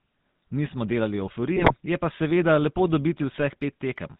Nismo delali evforije, je pa seveda lepo dobiti vseh pet tekem.